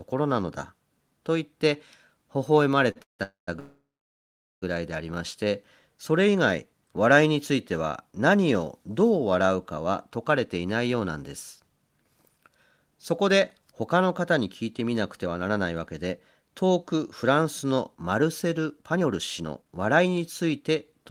ころなのだ。と言って微笑まれたぐらいでありまして、それ以外笑いについては何をどう笑うかは解かれていないようなんです。そこで他の方に聞いてみなくてはならないわけで、遠くフランスのマルセル・パニョル氏の笑いについて